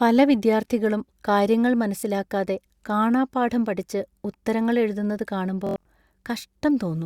പല വിദ്യാർത്ഥികളും കാര്യങ്ങൾ മനസ്സിലാക്കാതെ കാണാപ്പാഠം പഠിച്ച് ഉത്തരങ്ങൾ എഴുതുന്നത് കാണുമ്പോ കഷ്ടം തോന്നും .